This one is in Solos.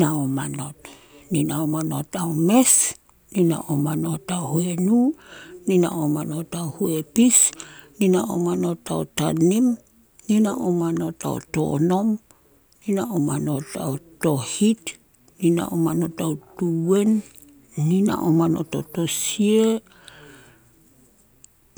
o manot, nina o manot ao mes, nina o manot ao huenu, nina o manot ao huepis, nina o manot ao tanim, nina o manot ao tonom, nina o manot ao tohit, nina o manot ao tuwen, nina o manot ao tosia,